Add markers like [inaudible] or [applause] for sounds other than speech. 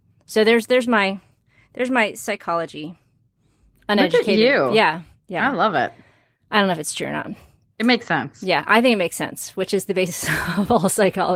So there's there's my there's my psychology. Uneducated. you. Yeah. Yeah. I love it. I don't know if it's true or not. It makes sense. Yeah, I think it makes sense, which is the basis [laughs] of all psychology.